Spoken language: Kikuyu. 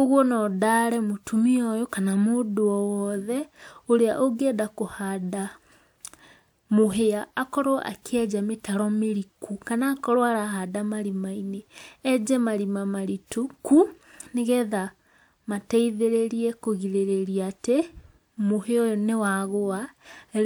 kwogwo, no ndare mũtumia ũyũ kana mũndũ o wothe ũrĩa ũngĩenda kũhanda mũhĩa, akorwo akĩenja mĩtaro mĩriku, kana akoro arahanda marima-inĩ, enje marima maritĩkũ nĩgetha mateithĩe kũgĩrĩrĩa atĩ mũhĩa ũyũ nĩwagũa,